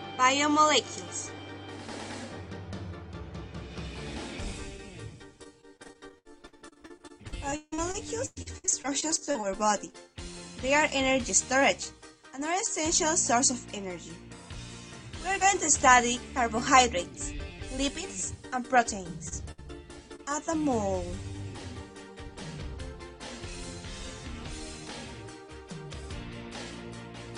biomolecules. Biomolecules give instructions to our body. They are energy storage another essential source of energy. We are going to study carbohydrates, lipids, and proteins. At the all.